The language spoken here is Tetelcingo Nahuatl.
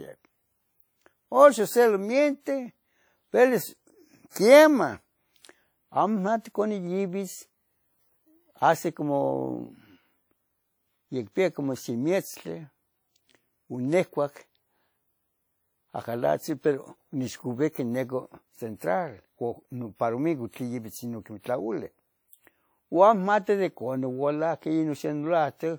oxon se solomeinte vielis quiemah, amo mati coni yivis, haco como yicpia si mietztli, onehuac ajalatzin pero nexcovihque neco central, co para migotl tlen yavi itich tlaoli, uan mati de que onigualahque inon xinolahten